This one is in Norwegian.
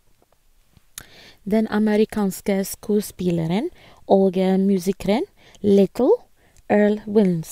Den amerikanske skuespilleren og musikeren "Little" Earl Wilson.